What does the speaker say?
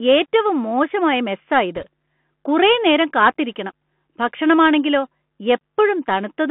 ഏറ്റവും മോശമായ മെസ്സാ ഇത്. കുറെ നേരം കാത്തിരിക്കണം, ഭക്ഷണം ആണെങ്കിലോ എപ്പഴും തണുത്തതും